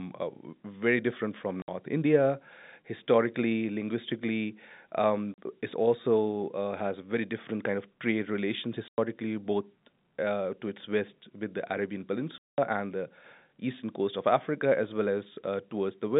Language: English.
uh, very different from North India. Historically, linguistically, um, it also uh, has very different kind of trade relations historically, both uh, to its west with the Arabian Peninsula and the eastern coast of Africa, as well as uh, towards the